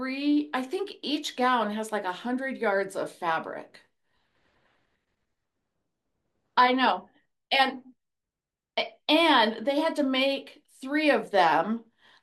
three, I think each gown has like a hundred yards of fabric. I know. And And they had to make three of them.